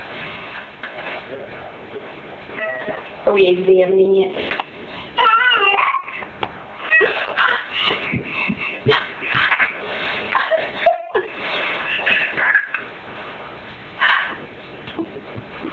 Are we examining it?